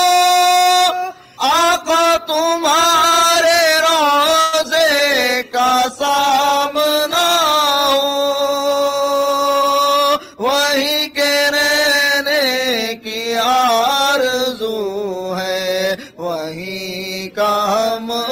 आका तुम्हारे रोजे का सामना हो वही के रहने की आरज़ू है वही का हमको